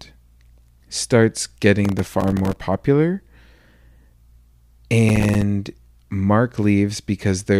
starts getting the farm more popular, and Mark leaves because they're